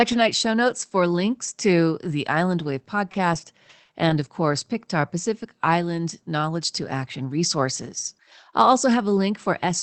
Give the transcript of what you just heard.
Check tonight's show notes for links to the Island Wave podcast and, of course, PIK2AR Pacific Island Knowledge to Action resources. I'll also have a link for